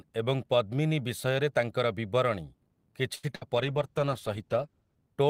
ଏବଂ ପଦ୍ମିନୀ ବିଷୟରେ ତାଙ୍କର ବିବରଣୀ, କିଛିଟା ପରିବର୍ତ୍ତନ ସହିତ,